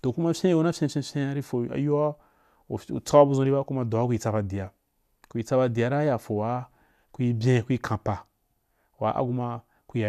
toh kuma fyenyo na fyen fyen fyen’a ri to ayoa u ri tsau budʒun di ba kuma doa kui tsa ba dia kui tsaba dia ra ya fo waa, kuì byen kui kam pa waa agu ma ku ayai